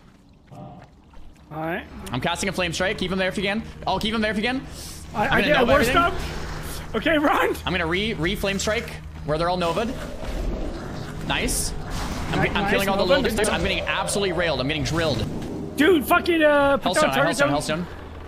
All right. I'm casting a flame strike. Keep him there if you can. I'll keep him there if you can. I, I a worst up. Okay, run. I'm gonna re re flame strike where they're all novad. Nice. I'm, nice, I'm killing nice all the little dudes. Nice, I'm getting absolutely railed. I'm getting drilled. Dude, fucking uh. healthstone, healthstone, healthstone.